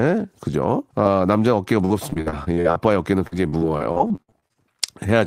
그죠? 아, 남자 어깨가 무겁습니다. 예, 아빠의 어깨는 굉장히 무거워요. 해야지